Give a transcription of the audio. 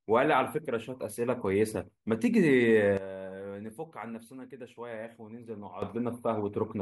وقال لي على فكرة شوية أسئلة كويسة ما تيجي آه، نفك عن نفسنا كده شوية يا أخي وننزل نقعد لنا في قهوة ركنة